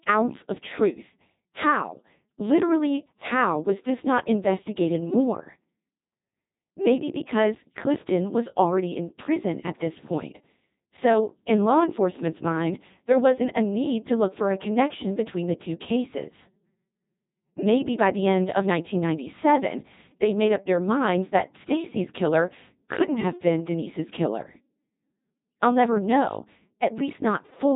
ounce of truth. How, literally, how was this not investigated more? Maybe because Clifton was already in prison at this point. So, in law enforcement's mind, there wasn't a need to look for a connection between the two cases. Maybe by the end of 1997, they'd made up their minds that Stacey's killer couldn't have been Denise's killer. I'll never know at least not fully,